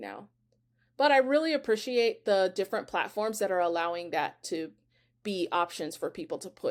now. But I really appreciate the different platforms that are allowing that to be options for people to put